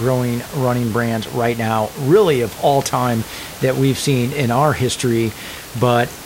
growing running brands right now, really of all time that we've seen in our history. But